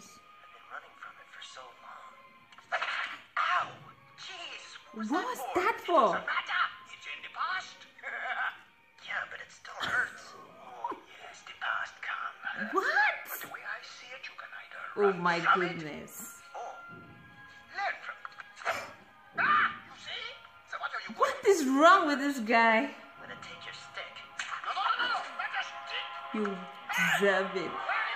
What's that, that for? It's in the past. yeah, but it still hurts. oh, yes, the past can. What? But the way I see it, you can either. Oh my goodness. Ah, what is wrong with this guy? I'm gonna take your stick. No, no, no, no, stick. You deserve it.